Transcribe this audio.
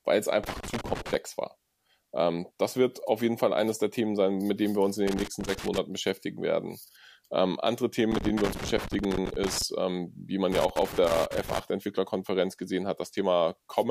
weil es einfach zu komplex war. Ähm, das wird auf jeden Fall eines der Themen sein, mit dem wir uns in den nächsten sechs Monaten beschäftigen werden. Ähm, andere Themen, mit denen wir uns beschäftigen, ist, ähm, wie man ja auch auf der F8 Entwicklerkonferenz gesehen hat, das Thema